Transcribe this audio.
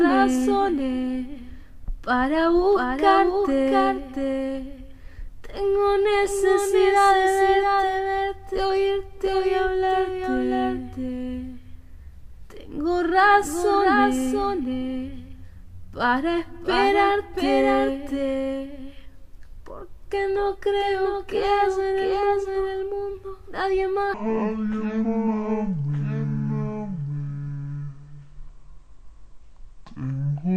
razones para buscarte. Tengo necesidad de verte, de oírte, de hablarte. Tengo razones para esperarte. Porque no creo que haya en el mundo nadie más a quien ame tengo